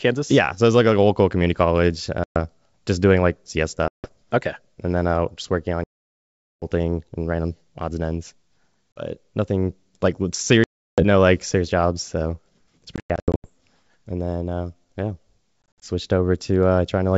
Kansas? Yeah. So it was like a local community college, uh, just doing like CS stuff. Okay. And then uh, just working on consulting and random odds and ends, but nothing like serious No like serious jobs. So it's pretty casual. And then, uh, yeah, switched over to uh, trying to